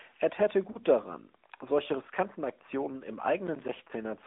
Er täte gut daran, solche riskanten Aktionen im eigenen Sechzehner zu